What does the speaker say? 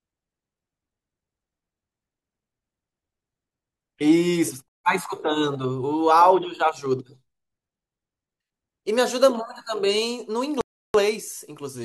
Isso, está escutando. O áudio já ajuda. E me ajuda muito também no inglês, inclusive.